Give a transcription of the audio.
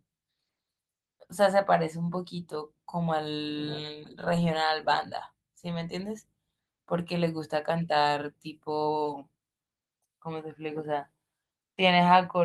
o sea, se parece un poquito como al regional banda, ¿sí me entiendes? Porque les gusta cantar tipo, ¿cómo te explico? O sea, Tienes